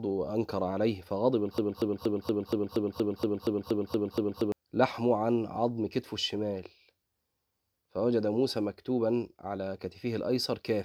برضه أنكر عليه فغضب الخضر لحمه عن عظم كتفه الشمال فوجد موسى مكتوبا على كتفه الأيسر